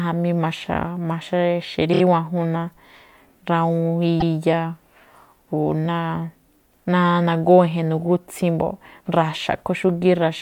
jamí maxa, maxa exe̱ rí wájon ná rawuun iya, o náa naa- góó e̱je̱n nagútsín mbo̱ꞌ, ra̱xa̱ a̱ꞌkho̱n xúgíí ra̱xa̱